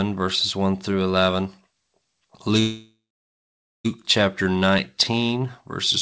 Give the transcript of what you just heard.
verses 1 through 11, Luke chapter 19, verses